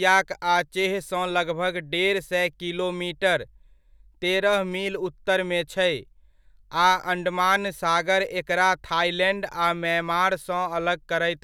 आचेहसँ लगभग डेढ़ सए किलोमीटर, तेरह मील उत्तरमे छै आ अण्डमान सागर एकरा थाइलैण्ड आ म्यांमारसँ अलग करैत